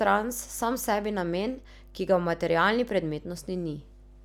trans sam sebi namen, ki ga v materialni predmetnosti ni.